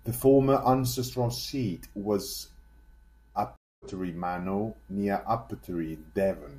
The former ancestral seat was Upottery Manor, near Upottery, Devon.